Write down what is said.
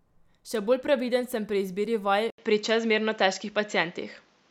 Še bolj previden sem pri izbiri vaj pri čezmerno težkih pacientih.